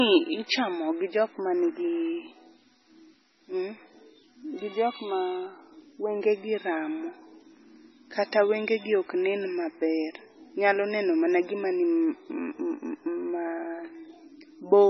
ichamo gi jokma nigi, mmmh, gi jokma wenge gi ramo.,kata wenge gi ok nen maber, nyalo neno mana ngima ni mabor,